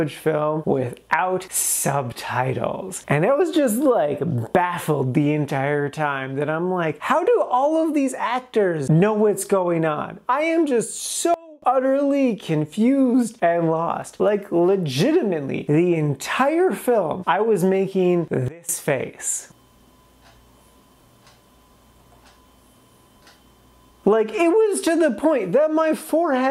film without subtitles. And it was just like baffled the entire time that I'm like, how do all of these actors know what's going on? I am just so utterly confused and lost. Like legitimately, the entire film I was making making this face. Like it was to the point that my forehead